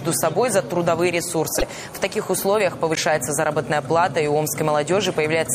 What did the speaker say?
собой за трудовые ресурсы. В таких условиях повышается заработная плата, и у омской молодежи появляется